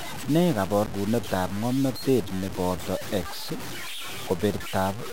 Nee kabarunoikab bekunetab ng'omnotet ne boto X, kebertab